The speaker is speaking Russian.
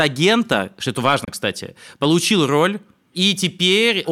агента, что это важно, кстати, получил роль, и теперь